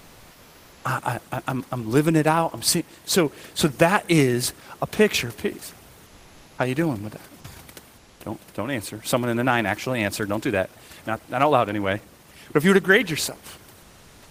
I, am I'm, I'm living it out. I'm seeing. So, so that is a picture of peace. How you doing with that? Don't, don't answer. Someone in the nine actually answered. Don't do that. Not, not out loud anyway. But if you were to grade yourself,